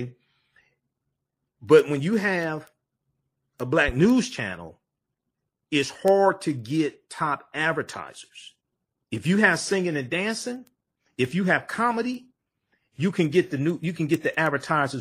But when you have a black news channel, it's hard to get top advertisers. If you have singing and dancing, if you have comedy, you can get the new you can get the advertisers